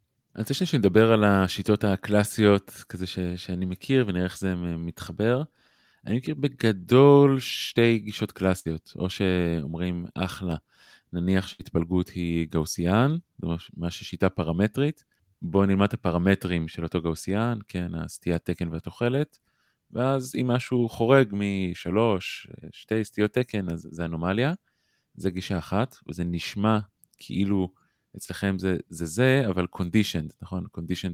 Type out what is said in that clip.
אני רוצה שנדבר על השיטות הקלאסיות, כזה ש, שאני מכיר, ונראה איך זה מתחבר. אני מכיר בגדול שתי גישות קלאסיות, או שאומרים אחלה, נניח שההתפלגות היא גאוסיאן, זאת אומרת שיטה פרמטרית, בואו נלמד את הפרמטרים של אותו גאוסיאן, כן, הסטיית תקן והתוחלת, ואז אם משהו חורג משלוש, שתי סטיות תקן, אז זה אנומליה, זה גישה אחת, וזה נשמע כאילו אצלכם זה זה, זה אבל conditioned, נכון? conditioned